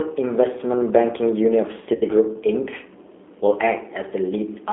investment banking unit of Citigroup Inc will act as the lead